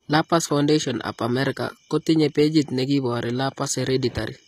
Lupus foundation ab american kotinye pejit nekibore lupus hereditary